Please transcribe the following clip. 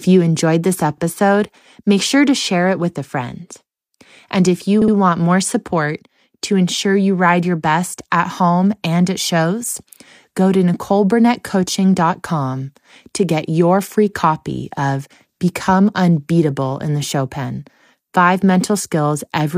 you enjoyed this episode, make sure to share it with a friend. And if you want more support to ensure you ride your best at home and at shows, go to NicoleBurnettCoaching.com to get your free copy of Become unbeatable in the show pen. Five mental skills every